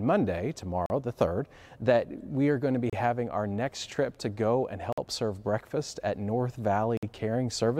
Monday, tomorrow, the 3rd, that we are going to be having our next trip to go and help serve breakfast at North Valley Caring